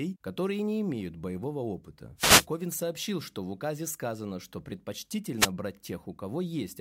которые не имеют боевого опыта. Коковин сообщил, что в указе сказано, что предпочтительно брать тех, у кого есть